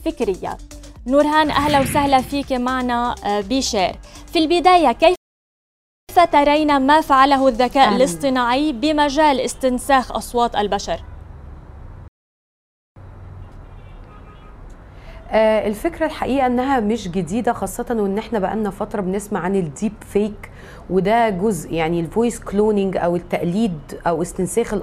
الفكرية نورهان أهلا وسهلا فيك معنا آه، بشير في البداية كيف ترين ما فعله الذكاء الاصطناعي بمجال استنساخ أصوات البشر؟ آه، الفكرة الحقيقة أنها مش جديدة خاصة وأن احنا بقالنا فترة بنسمع عن الديب فيك وده جزء يعني الفويس كلونينج او التقليد او استنساخ